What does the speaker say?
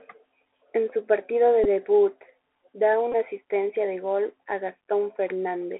En su partido de debut, da una asistencia de gol a Gastón Fernández.